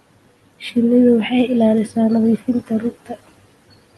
Shinnidu waxay ilaalisaa nadiifinta rugta.